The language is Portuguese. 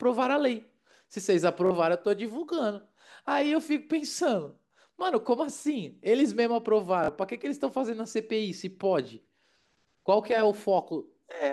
aprovaram a lei. Se vocês aprovaram, eu tô divulgando. Aí eu fico pensando, mano, como assim? Eles mesmo aprovaram. Pra que que eles estão fazendo a CPI, se pode? Qual que é o foco?